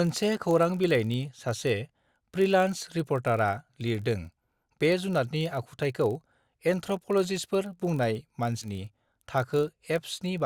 मोनसे खोरां बिलायनि सासे प्रि लान्ज रिपर्टारआ लिरदों बे जुनातनि आखुथायखौ एन् थ्रपलजिसफोर बुंनाय मानसि गेजेरनि थाखो एफस नि